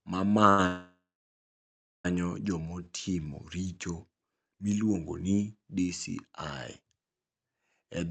mamanyo jomotimo richo miluogoni DCI. E